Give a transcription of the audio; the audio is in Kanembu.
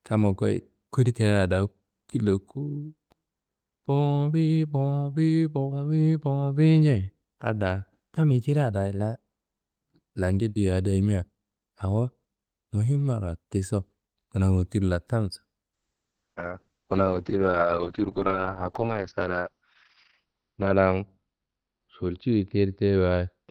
Kamma goyi kodi tea da killa kuwuwu bowombi bowombi bowombi bowombi nje adi da kammiyi ciria da la lancu duyia adi ayimia awo muhim marrawayit tiso kuna wotir lantanso kuna wotir wotir hakumayiye sa la na lan soworci tartei wayi